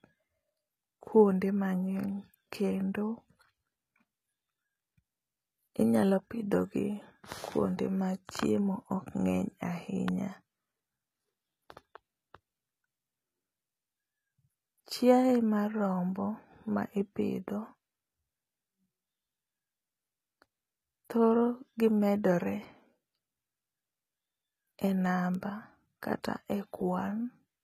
kuonde mangény kendo inyalo pidho gi kuonde ma chiemo ok ngény ahinya. Chiae mar rombo ma ipidho, thoro gi medore e namba kata e kwan